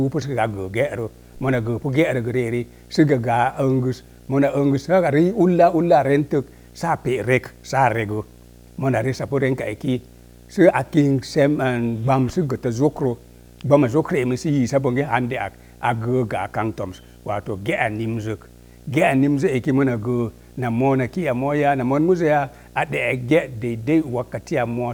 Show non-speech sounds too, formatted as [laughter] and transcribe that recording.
ruupu sə gə a ga̱a̱ ge'rə. Mona gəəpu ge'rə gə ri'eri, sə gəgə a eəngəs, mona eəngəs saa rii ulla ullaa rentək saa pe'rek saa regə, mona resapu rent, a eti sə a kink [hesitation] gbam sə gətə zokrə, gbama zokrə emi sə yiisa bonge [unintelligible] a gəək gə a kangb tooms, wato ge'a nimzək. Ge'a nimzə eki mona gəə na moo na ki a moói yaa, na mon muzə yaa a ɗe'ek ge'deidei [unintelligible] moosaa